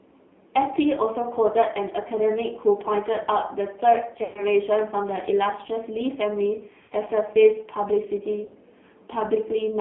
F T also quoted an academic who pointed out the third generation from the illustrious Lee family has surfaced publicity publicly